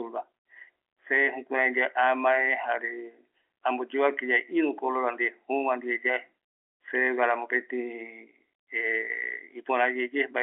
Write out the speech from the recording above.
azulva, se jukuraiyae amae jare ambo yovake yave ïrü color ndive, jüüva ndeve yae seve guara möpëtï ipörä yeye,